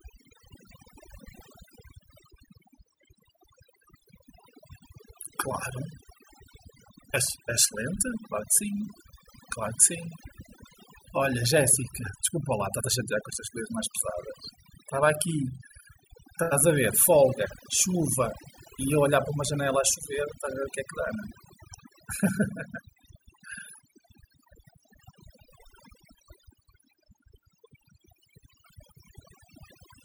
claro, excelente, claro que sim, claro que sim. Olha, Jéssica, desculpa lá, estás a chatear com estas coisas mais pesadas. Estava aqui, estás a ver, folga, chuva, e eu olhar para uma janela a chover, estás a ver o que é que dá, não é?